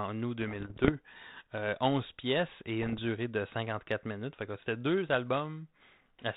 en août 2002. 11 euh, pièces et une durée de 54 minutes. c'était deux albums